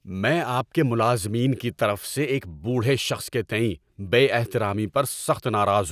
‏میں آپ کے ملازمین کی طرف سے ایک بوڑھے شخص کے تئیں بے احترامی پر سخت ناراض